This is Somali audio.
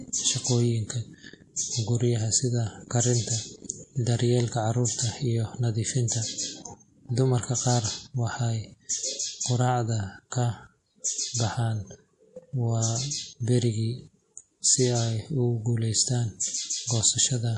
shaqooyinka guryaha sida karinta, daryeelka carruurta iyo nadiifinta. Dumarka qaar waxay quraacda ka baxaan waaberigii si ay ugu guuleystaan goosashada